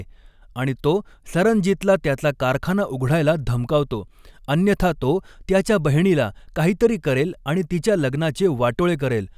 आणि तो सरनजीतला त्याचा कारखाना उघडायला धमकावतो, अन्यथा तो त्याच्या बहिणीला काहीतरी करेल आणि तिच्या लग्नाचे वाटोळे करेल